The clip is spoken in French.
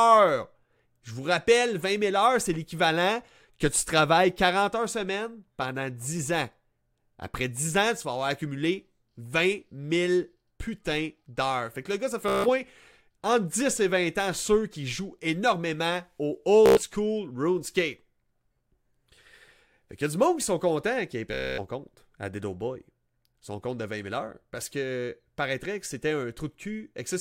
heures. Je vous rappelle, 20 000 heures, c'est l'équivalent que tu travailles 40 heures semaine pendant 10 ans. Après 10 ans, tu vas avoir accumulé 20 000 putains d'heures. Fait que le gars, ça fait moins entre 10 et 20 ans ceux qui jouent énormément au old school RuneScape. Fait y a du monde qui sont contents qu'il ait perdu compte à Dedo Boy, son compte de 20 000 heures, parce que paraîtrait que c'était un trou de cul